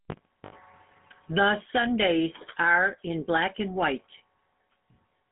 The Sundays are in black and white.